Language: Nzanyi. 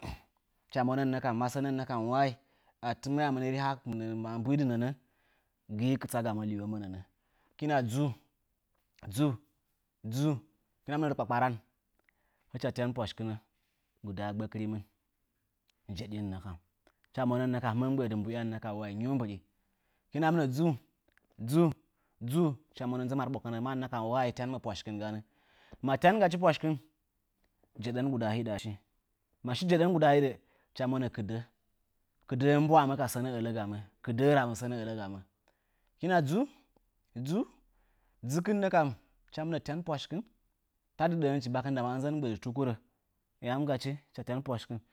hɨcha monən, mannə kam wayi ma sənə nəə a tɨmə waa rihaa mbidɨ nənə, gii kɨtsa gaməa liwomə nənə. Hɨkina dzuu dzuu dzuu hɨkina rə kpakparan, hɨcha tyan pwashikɨnə gudaa gbək rimɨn. Hicha mɨnə monən mannə kam wayi hɨmə mɨ mgbə'ə dɨ mi mbuya nyiu mbɨɗi. Hɨkina mɨnə dzuu, dzuu, dzuu, hɨcha monən, mannə kam tyanɨmə pwashkɨn. Ma tyanchi pwashikɨn, jedən hiɗəa shi. Ma shi jeɗən sudaa hɨɗəa shi hɨcha monə kɨɗəh, kɨdəh mbu'amə ka sənə əalə gamə. Hɨkina dzuu, dzuu, dzɨkɨnnə kam hɨcha tyan pwashkɨn tadɨ ɗəhənchi bakɨn ndama ɨnzən mɨ mgbəə dɨ tukurə. Hɨcha ɨyan pwashin,